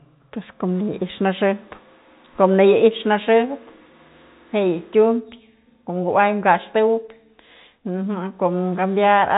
Pues ko'o në yai'ixnaxëjëb, ko'o në yai'ixnaxëjëb je'e yë tyum, ko'o kuay kaxtëwëbko'o kambiaratëp